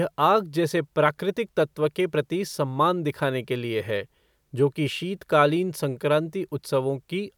आग जैसे प्राकृतिक तत्व के प्रति सम्मान दिखाने के लिए है, जो कि शीतकालीन संक्रांति उत्सवों की